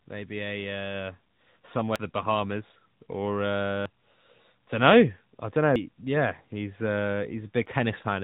Maybe a uh, somewhere to the Bahamas or uh, don't know. I don't know. He, yeah, he's uh, he's a big tennis fan,